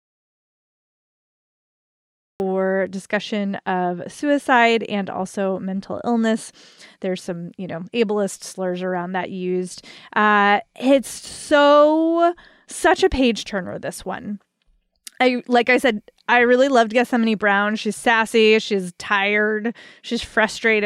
for discussion of suicide and also mental illness. There's some, you know, ableist slurs around that used. Uh, it's so such a page turner, this one. I like I said, I really loved Gethsemane Brown. She's sassy, she's tired, she's frustrated